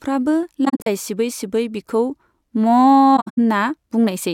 मोसौफ्राबो लान्जाइ सिबै सिबै बिखौ 'म'अअअ' होनना बुंनायसै।